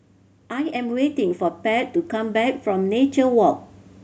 I am waiting for Pat to come back from Nature Walk